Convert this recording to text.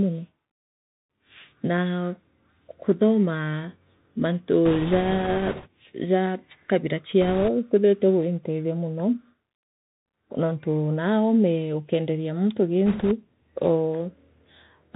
mno naa kuthoma mantu jaa jaa kabila chiao ikwithitie gwintethia mono nontu naa ome ukeenderia muntu gintu oo